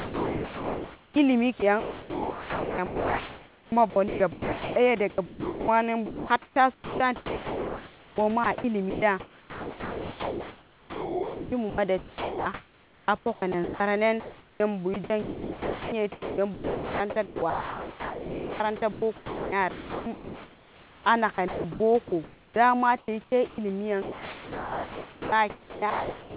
gopog yyamsunan ilimikeyan goatom naken bate kuma boni gabakin daya daga boni newanenbu hatta suda teku yeman goma a ilimida anfanika yenan, so ividmuma dacewa apogenen sarenen membu ijangin pensa inye hud membu emakarantaga wa anfanibe makaranta bokogo nyareso anakenen boko damate ilimiyan kashi barape addini